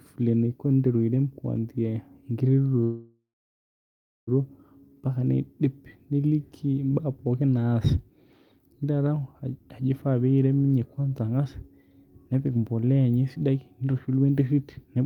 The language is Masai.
pee iteru airem enkiremore ompaka nidip nilikii inaa pookin naas. Niliki ajoo keifaa neirem ninye ang'as nepik emboloya enye sidai niturunu enterit